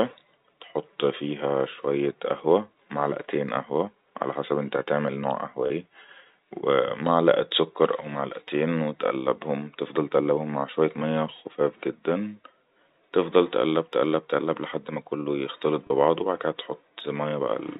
تجط فيها شويت أهوة معلئتين أهوة علي حسب انت هتعمل نوع أهوة ايه ومعلئه سكر او معلئتين وتئلبهم تفضل تئلبهم مع شويت مايه خفاف جدن تفضل تئلب تئلب تئلب لحد م كله يختلط ببعضه وبعدها تحط مايه بئا